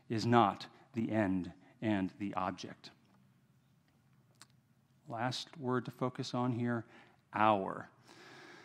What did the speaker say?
is not the end and the object. Last word to focus on here our.